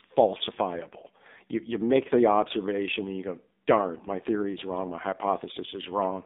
falsifiable. You, you make the observation and you go, darn, my theory is wrong, my hypothesis is wrong.